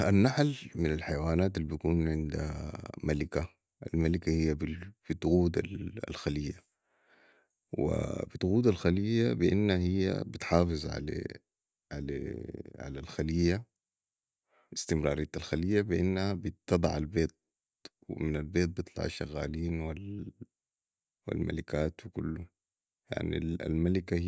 النحل من الحيوانات البكون عندها ملكه الملكه هي بتقود وبتقود الخليه بي انها هي بتحافظ علي الخليه بي استمراريه الخليه بي انها بتضع البيض ومن البيض بطلع الشغالين و الملكات وكلو يعني الملكه هي